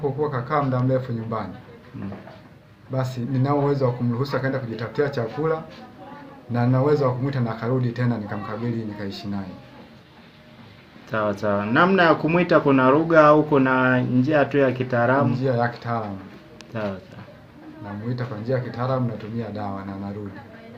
anapokuwa kakaa muda mrefu nyumbani hmm, basi ninao uwezo wa kumruhusu akaenda kujitafutia chakula na nina uwezo wa kumwita na akarudi tena nikamkabili nikaishi naye. Sawa sawa. Namna ya kumwita, kuna lugha au kuna njia tu ya kitaalamu? Njia ya kitaalamu. Sawa sawa. Namuita kwa njia ya kitaalamu, natumia dawa na narudi.